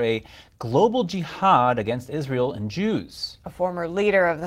a global jihad against Israel and Jews. A former leader of the